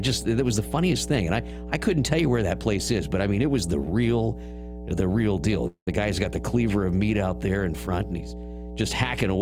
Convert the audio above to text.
just, that was the funniest thing. And I, I couldn't tell you where that place is, but I mean, it was the real, the real deal. the guy's got the cleaver of meat out there in front and he's just hacking